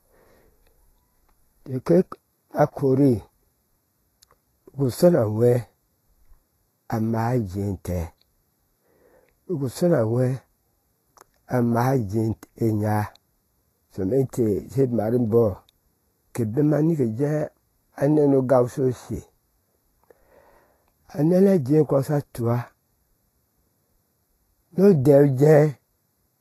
teke a kori ke shɔna ŋwe keleteh she mari bɔɔ ke bɛma nike jen aneni ogau shu sshe a neni jea kɔ sha tua no odɛn jen